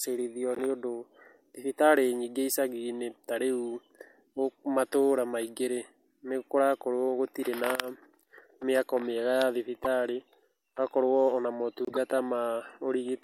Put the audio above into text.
kũgacĩrithio nĩ ũndũ thibitarĩ nyingĩ icagi-inĩ tarĩu matũũra maingĩ-rĩ, nĩ kũrakorwo gũtirĩ na mĩako mĩega ya thibitarĩ, gũgakorwo ona motungata ma ũrigitani